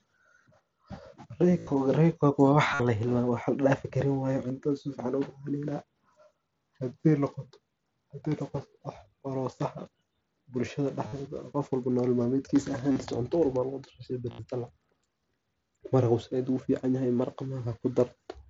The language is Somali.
aad ito aad an ufican yahay maraqa aya lagu